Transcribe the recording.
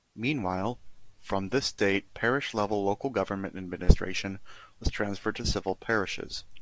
Meanwhile, from this date parish-level local government administration was transferred to civil parishes.